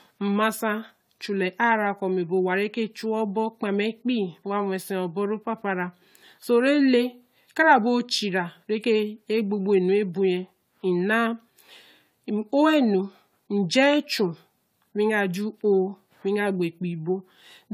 mmasa chulɛ'aara kɔ mɛbo wa rɛ kɛ chuɔba kpame kpii wa nnwɛsɛã ɔbɔrepapa rã so. rele. kara bo chira rɛ keree gbigb nnɛ nu ebo nyɛ ri nna m'oa enu. mjaa echu nwi mga ju'o nwi mga gbo kpii ebo